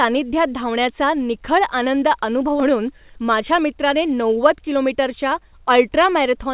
सानिध्यात धावण्याचा निखळ आनंद अनुभवण्यासाठी म्हणून माझ्या मित्राने नव्वद कि.मी.च्या अल्ट्रा मॅरेथॉनमध्ये